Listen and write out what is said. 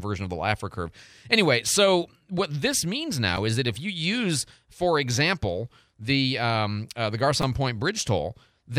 version of the Laffer curve. Anyway, so what this means now is that if you use, for example, the um, uh, the Garcon Point bridge toll,